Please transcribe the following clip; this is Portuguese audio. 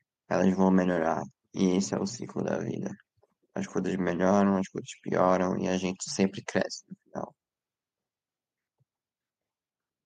elas vão melhorar. E esse é o ciclo da vida. As coisas melhoram, as coisas pioram e a gente sempre cresce no final.